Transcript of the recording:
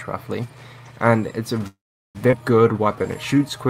roughly, and it's a very good weapon. It shoots